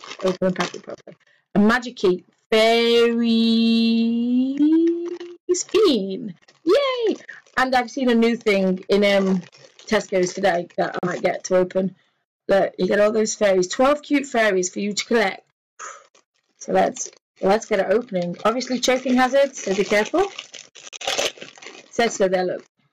open the packet properly, a magic key, fairy spin. Yay! And I've seen a new thing in um Tesco's today that I might get to open. Look, you get all those fairies. 12 cute fairies for you to collect. So let's let's get it opening. Obviously choking hazard, so be careful. It says so there, look.